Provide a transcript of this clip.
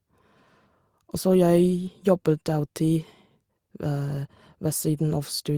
Og så jeg jobber deltid ved siden av studiet.